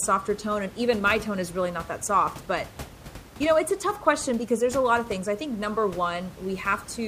softer tone. And even my tone is really not that soft, but you know, it's a tough question because there's a lot of things. I think number one, we have